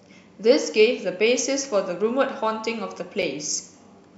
this gave the basis for the rumoured haunting of the place